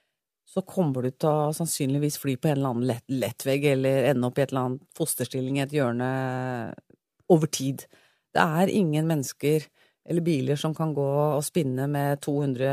så kommer du til å sannsynligvis fly på en eller annen lett, lettvegg eller ende opp i et eller annet fosterstilling i et hjørne over tid. Det er ingen mennesker eller biler som kan gå og spinne med 200